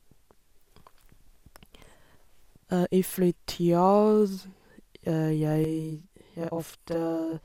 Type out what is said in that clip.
i fritida je jeg jeg ofte